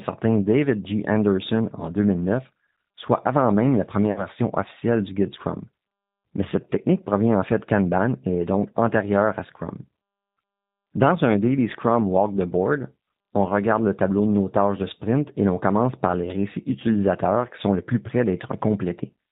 certain David G. Anderson en 2009, soit avant même la première version officielle du guide Scrum. Mais cette technique provient en fait de Kanban et est donc antérieure à Scrum. Dans un Daily Scrum Walk the Board, on regarde le tableau de nos tâches de sprint et l'on commence par les récits utilisateurs qui sont le plus près d'être complétés.